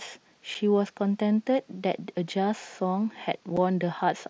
she was contented that A jazz song had won the hearts